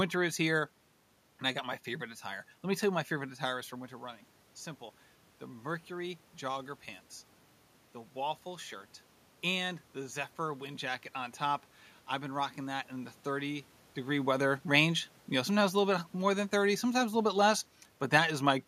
winter is here and i got my favorite attire let me tell you my favorite attire is for winter running simple the mercury jogger pants the waffle shirt and the zephyr wind jacket on top i've been rocking that in the 30 degree weather range you know, sometimes a little bit more than 30, sometimes a little bit less, but that is my